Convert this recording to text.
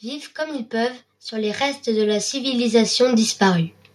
vivent comme ils peuvent sur les restes de la civilisation disparue.